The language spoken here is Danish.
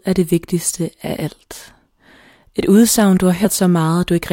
er det vigtigste af alt. Et udsagn, du har hørt så meget, at du ikke